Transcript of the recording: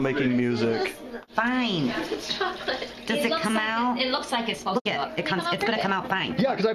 making music fine. It's chocolate. Does it, it come like out? It, it, looks like it's supposed Look Look it. It comes. It's perfect. gonna come out fine. Yeah, because I